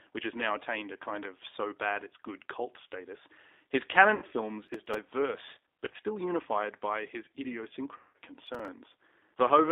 which has now attained a kind of so bad it's good cult status, his canon of films is diverse, but still unified by his idiosyncratic concerns. Verhoeven